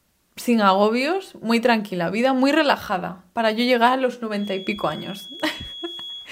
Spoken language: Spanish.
sin agobios, muy tranquila, vida muy relajada, para yo llegar a los noventa y pico años.